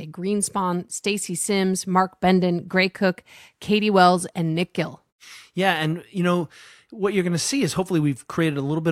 Greenspon, Stacy Sims, Mark Benden, Gray Cook, Katie Wells, and Nic Gill. Yeah, and you know what you're going to see is hopefully we've created a little bit